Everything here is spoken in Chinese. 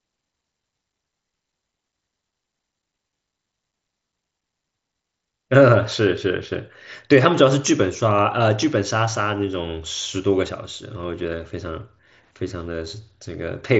嗯，是是是，对，他们主要是剧本刷，呃，剧本杀杀那种十多个小时，然后我觉得非常非常的这个佩